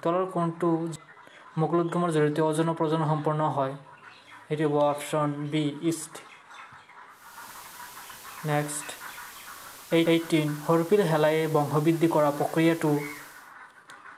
তলৰ কোনটো মুকলোদ্গমৰ জৰিয়তে অজন প্ৰজন সম্পূৰ্ণ হয় সেইটো হ'ব option B yeast next eighteen সৰুপিল হেলাই বংশবৃদ্ধি কৰা প্ৰক্ৰিয়াটো